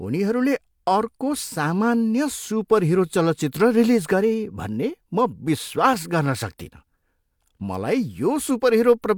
उनीहरूले अर्को सामान्य सुपरहिरो चलचित्र रिलिज गरे भन्ने म विश्वास गर्न सक्तिनँ। मलाई यो सुपरहिरो